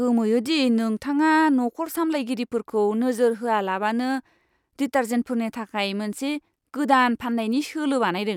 गोमोयो दि नोंथाङा नखर सामलायगिरिफोरखौ नोजोर होआलाबानो डिटार्जेन्टफोरनि थाखाय मोनसे गोदान फान्नायनि सोलो बानायदों!